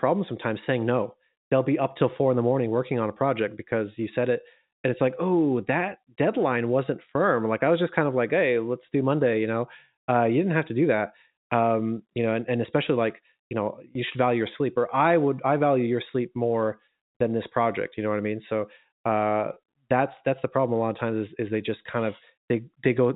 problem sometimes saying no. They'll be up till four in the morning working on a project because you said it. And it's like, oh, that deadline wasn't firm. Like I was just kind of like, hey, let's do Monday, you know? Uh, you didn't have to do that. Um, you know, and, and especially like, you know, you should value your sleep, or I would I value your sleep more than this project. You know what I mean? So uh that's that's the problem a lot of times is is they just kind of they they go